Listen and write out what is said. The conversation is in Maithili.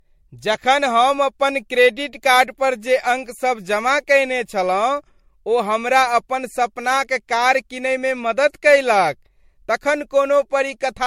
जखन हम अपन क्रेडिट कार्ड पर जे अंक सब जमा कयने छलहुँ ओ हमरा अपन सपनाक कार किनइमे मदति कयलक तखन कोनो परीकथाक